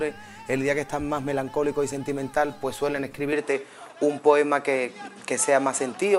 el día que están más melancólicos y sentimental, pues suelen escribirte un poema que, que sea más sentido